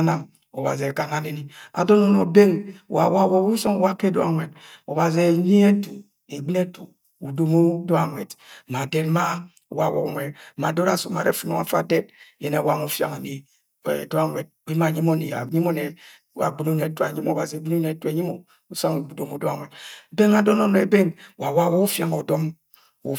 nam, ọbazi ekanaa nini. Ado̱n onne beng wa wawọ wang uwa ake̱ dong anwed, ọbazi e̱nuie e̱tu, egbɨno etu, udomo do̱ng anwed, ma adet ma wawo̱ nwe̱. Ma adoro asom anḍ fut nongo, afa adot yene yam uti angani dong nwed, emo anyimọ ni obazi egbino etu emi mọ usang udomo do̱ng nwed beng adon onne beng wa wawo ufianga odom.